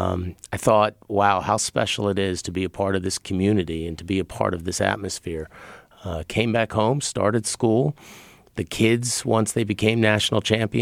Um, I thought, wow, how special it is to be a part of this community and to be a part of this atmosphere. Uh, came back home, started school, the kids, once they became national champions,